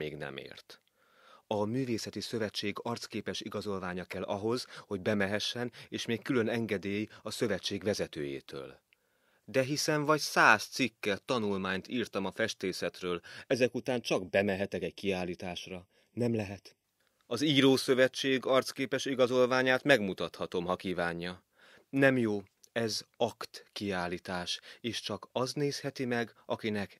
még nem ért. A Művészeti Szövetség arcképes igazolványa kell ahhoz, hogy bemehessen, és még külön engedély a szövetség vezetőjétől. De hiszen vagy száz cikket, tanulmányt írtam a festészetről, ezek után csak bemehetek egy kiállításra. Nem lehet. Az Írószövetség arcképes igazolványát megmutathatom, ha kívánja. Nem jó, ez akt kiállítás, és csak az nézheti meg, akinek